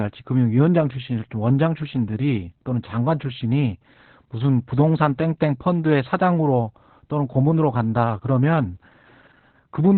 금융위원장 출신이랄지 원장 출신들이 또는 장관 출신이 무슨 부동산 땡땡 펀드의 사장으로 또는 고문으로 간다 그러면 그분들은